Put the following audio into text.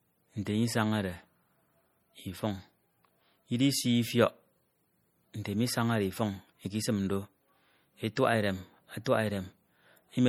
nte enye isañade ifuñ. Idisi ifiọk nte emo isañade ifuñ ikesim do, etua edem, atuak edem idimen